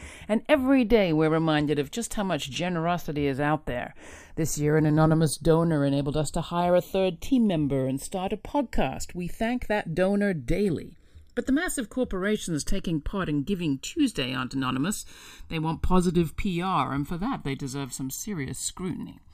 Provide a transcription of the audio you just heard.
and every day we're reminded of just how much generosity is out there. This year, an anonymous donor enabled us to hire a third team member and start a podcast. We thank that donor daily. But the massive corporations taking part in Giving Tuesday aren't anonymous. They want positive PR, and for that, they deserve some serious scrutiny.